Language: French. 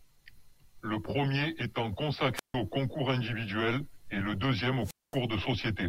Le premier étant consacré aux concours individuels et le deuxième de sociétés.